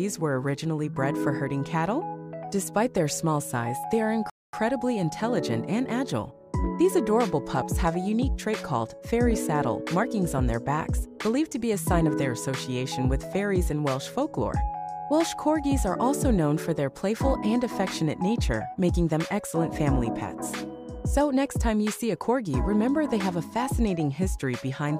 were originally bred for herding cattle? Despite their small size, they are incredibly intelligent and agile. These adorable pups have a unique trait called fairy saddle, markings on their backs, believed to be a sign of their association with fairies in Welsh folklore. Welsh corgis are also known for their playful and affectionate nature, making them excellent family pets. So next time you see a corgi, remember they have a fascinating history behind